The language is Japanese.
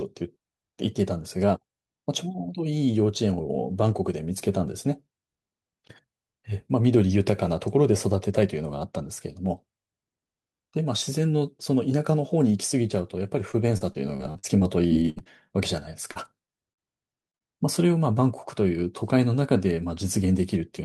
ようって言って言っていたんですが、まあちょうどいい幼稚園をバンコクで見つけたんですね。え、まあ、緑豊かなところで育てたいというのがあったんですけれども、で、まあ、自然のその田舎の方に行き過ぎちゃうと、やっぱり不便さというのが付きまといわけじゃないですか。まあ、それをまあ、バンコクという都会の中でまあ実現できるってい